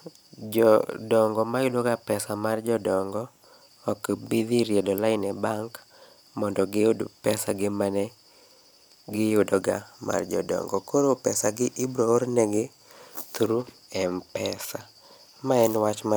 jodongo mayudaga pesa mar jodongo okbidhi riedo line e bank mondo giyud pesa gi mane giyudoga mar jodongo. Koro pesa gi ibroornegi through M-pesa. Ma wach